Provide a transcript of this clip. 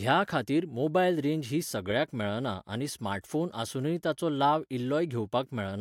ह्या खातीर mobile range ही सगळ्याक मेळना आनी smartphone आसूनय ताचो लाव इल्लोय घेवपाक मेळना